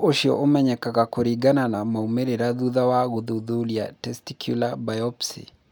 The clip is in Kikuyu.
ũcio ũmenyekaga kũringana na maũmĩrĩra thutha wa gũthuthuria testicular biopsy.